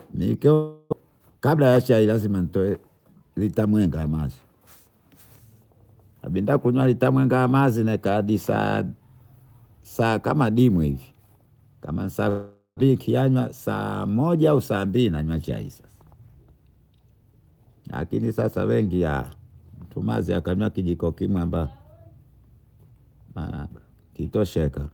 Nikeokeo kabla ya chai lazima nitoe lita mwenga ya mazi kabinda kunywa lita mwenga ya mazi nakaa hadi saa kama dimwe hivi kama saa mbili nikiyamywa saa mmoja au saa mbili nanywa chai sasa lakini sasa wengi mtu mazi akanywa kikokinyamba shikamoni marahaba kitosheka